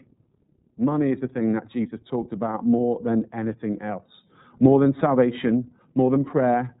Money is the thing that Jesus talked about more than anything else, more than salvation, more than prayer,